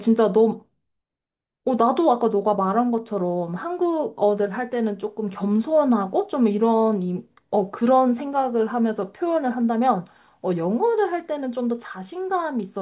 진짜 너, 어, 나도 아까 너가 말한 것처럼 한국어를 할 때는 조금 겸손하고 좀 이런, 이- 어, 그런 생각을 하면서 표현을 한다면, 어, 영어를 할 때는 좀 더 자신감이